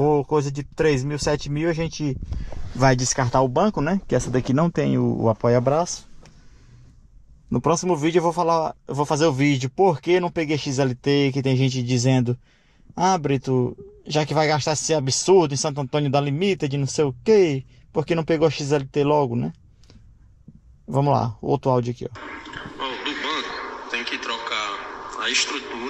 for coisa de 3 mil, 7 mil, a gente vai descartar o banco, né? Que essa daqui não tem o, o apoio-abraço. No próximo vídeo eu vou falar, eu vou fazer o vídeo por que não peguei XLT, que tem gente dizendo: "Ah, Brito, já que vai gastar esse absurdo em Santo Antônio da Limita, de não sei o quê, por que não pegou XLT logo, né?" Vamos lá, outro áudio aqui, ó a estrutura,